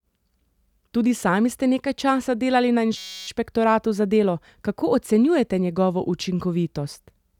Tudi sami ste nekaj časa delali na inšpektoratu za delo, kako ocenjujete njegovo učinkovitost?